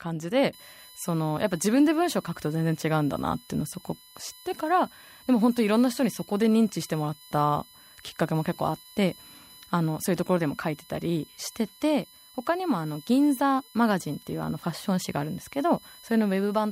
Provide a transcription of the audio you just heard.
感じで、その、やっぱ自分で文章書くと全然違うんだなっていうのをそこ知ってから、でも本当いろんな人にそこで認知してもらったきっかけも結構あって、あの、そういうところでも書いてたりしてて、他にもあの、銀座マガジンっていうあのファッション誌があるんですけど、それのウェブ版